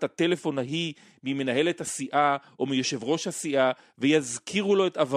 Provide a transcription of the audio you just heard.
הטלפון ההיא ממנהלת הסיעה או מיושב ראש הסיעה, ויזכירו לו את